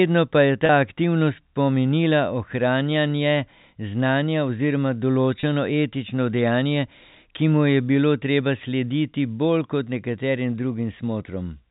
pa je ta aktivnost pomenila ohranjanje znanja oziroma določeno etično dejanje, ki mu je bilo treba slediti bolj kot nekaterim drugim smotrom.